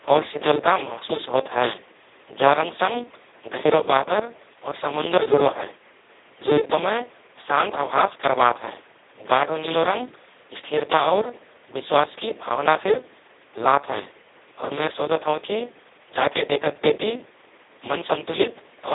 और शीतलता महसुस होत हए । जा रंग संग गहिरो वादर और समुन्दर जुडो हए, जो एकदमए शान्त अभास करबात हए । गाढो निलो रंग स्थिरता और विश्वासकि भावना फिर लात हए और मए सोचत हओँ कि जाके देखत पेति मन सन्तुलित